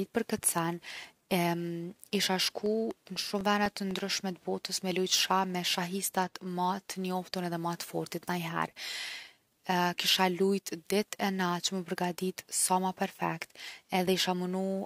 për kët sen isha shku n’shumë vene t’ndryshme t’botës me lujt shah me shahistat ma t’njoftun edhe ma t’fortit najher. kisha lujt ditë e natë që mu përgadit sa ma perfekt edhe isha munu